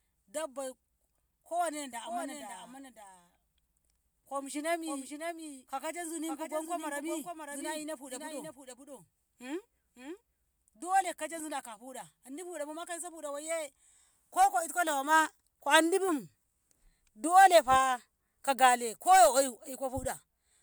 dabba kowane nada amma nada komshine ko kaja zunimi, zuni a ina fuɗabu ɗdo? dole ko keja zuni aka huda andi fudabuma kauso fuda wayye ko ko itko nawama ko andibu dolefa ko gale ko yo oyu ko iko huda